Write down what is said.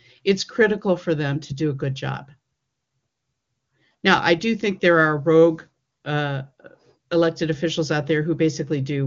it's critical for them to do a good job. Now, I do think there are rogue uh, elected officials out there who basically do